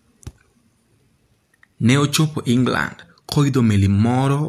Ne ochopo England koidho meli moro mar Ingresa kaachiel gi wuon mare ma ne en jatim nonro e nam.